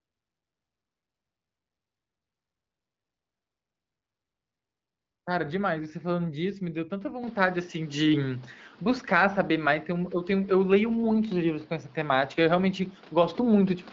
Cara, demais. Você falando disso me deu tanta vontade, assim, de buscar saber mais. Tem um- eu tenho, eu leio muitos livros com essa temática. Eu realmente gosto muito de